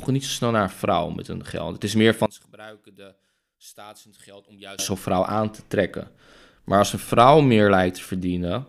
pochen niet zo snel naar vrouwen met hun geld. Het is meer van ze gebruiken de status en geld om juist zo'n vrouw aan te trekken. Maar als een vrouw meer lijkt te verdienen,